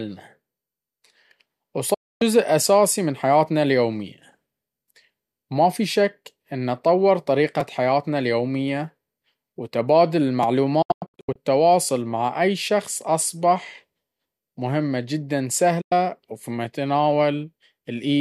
وعملنا، وصار جزء أساسي من حياتنا اليومية, وما في شك انه طور طريقة حياتنا اليومية وتبادل المعلومات و التواصل معى اي شخص اصبح جدا سهل وفي متناول اليد